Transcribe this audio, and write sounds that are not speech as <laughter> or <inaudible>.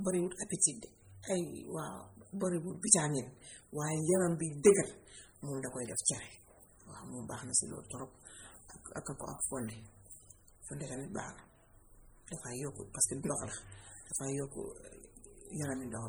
bariwul appétit de ay <hesitation> waaw bariwul bitaamin waaye yaram bi dëgër moom da koy def cere. Waaw moom baax na si loolu torop ak <unintelligible> fonde. Fonde tamit baax na, defaa yokk paska ndox la. Defaa yokk <hesitation> yaramu ndox